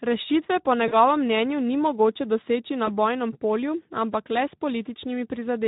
Rešitve po njegovem mnenju ni mogoče doseči na bojnem polju, ampak le s političnimi prizadevanji.